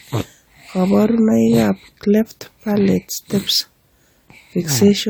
koborunoikab Cleft palate stapes fixation